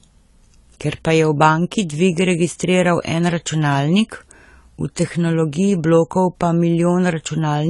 Ker pa je v banki dvig registriral en računalnik, v tehnologiji blokov pa milijon računalnikov,